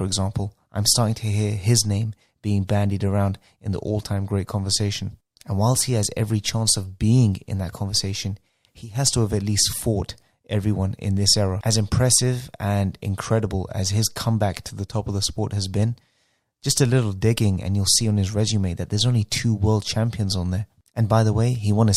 example, I'm starting to hear his name being bandied around in the all time great conversation. And whilst he has every chance of being in that conversation, he has to have at least fought everyone in this era. As impressive and incredible as his comeback to the top of the sport has been, just a little digging and you'll see on his resume that there's only two world champions on there. And by the way, he won his